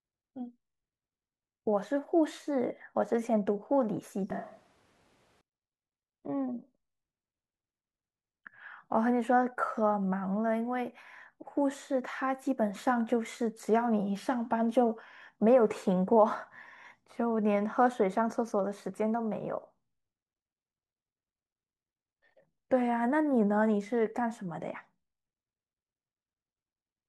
嗯，我是护士，我之前读护理系的。嗯，我和你说可忙了，因为护士她基本上就是只要你一上班就没有停过，就连喝水上厕所的时间都没有。对啊，那你呢？你是干什么的呀？